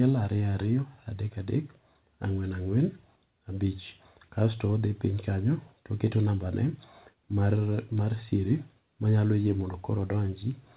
,ariyo ariyo, adek adek, angwen angwen abich kasto odhi piny kanyo to oketo nambane mar siri manyalo yie mondo koro odonji